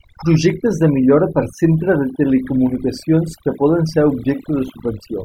Projectes de millora per centre de telecomunicacions que poden ser objecte de subvenció.